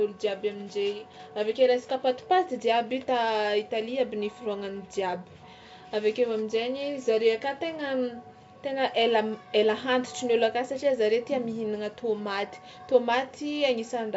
jiaby amin-jainy, avy ake resaka patipaty jiaby tà Italia aby niforognan'ny jiaby avy akeo amin-jainy zare aka tegna m- tegna ela ela antitra ny olo akany satria zareo tia mihinagna tômaty, tômaty agnisan'ny